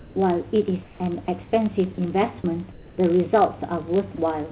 while it is an expensive investment the results are worthwhile